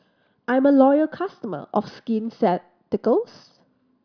I'm a loyal customer of Skin Ceuticals